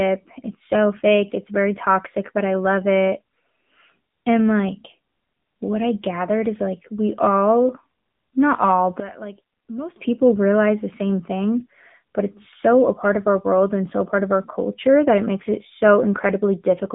It's so fake, it's very toxic, but I love it. And like, what I gathered is like, we all, not all, but like most people realize the same thing, but it's so a part of our world and so part of our culture that it makes it so incredibly difficult